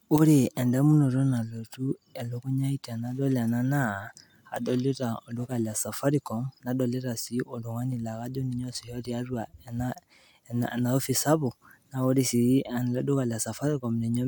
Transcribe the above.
Ore enfamunoto nalotu elukunya ai tenadol ena naa, adolita olduka le Safaricom nadolita sii oltungani laa kajo ninye oosiaho tiatua ena opis sapuk naa ore sii eleduka le safaricom ninye